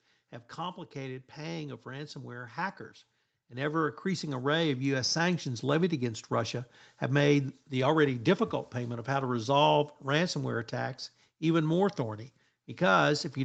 have complicated paying of ransomware hackers. An ever increasing array of U.S. sanctions levied against Russia have made the already difficult payment of how to resolve ransomware attacks even more thorny because if you